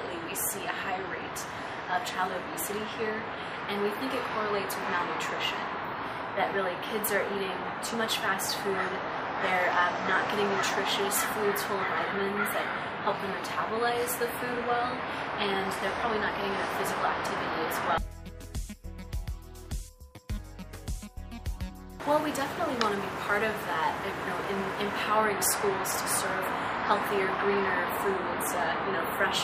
we see a high rate of child obesity here, and we think it correlates with malnutrition. That really kids are eating too much fast food, they're um, not getting nutritious foods full of vitamins that help them metabolize the food well, and they're probably not getting enough physical activity as well. Well, we definitely want to be part of that, you know, in empowering schools to serve healthier, greener foods, uh, you know, fresh